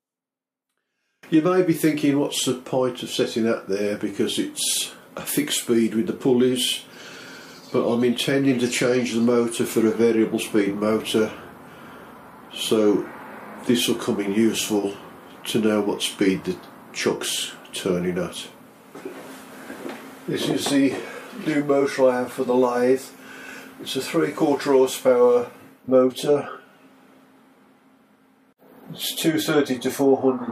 You may be thinking what's the point of setting that there because it's a fixed speed with the pulleys but I'm intending to change the motor for a variable speed motor so this will come in useful to know what speed the chuck's turning at. This is the new motor I have for the lathe it's a three quarter horsepower motor. It's 230 to 400